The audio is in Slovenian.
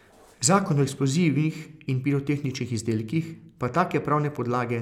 Zakon o eksplozivih in pirotehničnih izdelkih pa take pravne podlage